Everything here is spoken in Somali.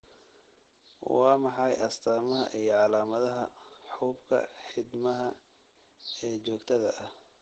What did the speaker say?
Waa maxay astamaha iyo calaamadaha xuubka xiidmaha ee joogtada ah?